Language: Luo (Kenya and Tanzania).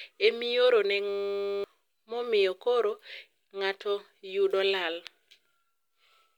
e mioro ne , momiyo koro ng'ato yudo lala.